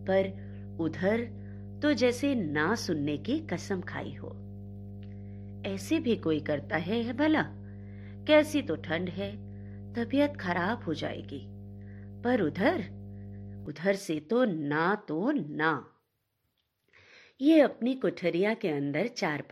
पर उधर तो जैसे ना सुनने की कसम खाई हो ऐसे भी कोई करता है भला कैसी तो ठंड है तबीयत खराब हो जाएगी पर उधर उधर से तो ना तो ना ये अपनी कोठरिया के अंदर चारपाई